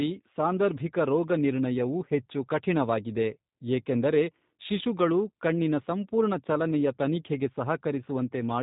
ಸಾಂದರ್ಭಿಕ ರೋಗ ನಿರ್ಣಯವು ಹೆಚ್ಚು ಕಠಿಣವಾಗಿದೆ ಏಕೆಂದರೆ ಶಿಶುಗಳು ಕಣ್ಣಿನ ಸಂಪೂರ್ಣ ಚಲನೆಯ ತನಿಖೆಗೆ ಸಹಕರಿಸುವಂತೆ